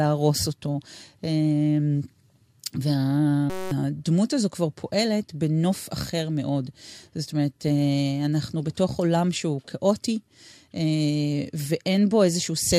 ולהרוס אותו. אה, והדמות הזו כבר פועלת בנוף אחר מאוד. זאת אומרת, אנחנו בתוך עולם שהוא כאוטי. אה, ואין בו איזשהו סדר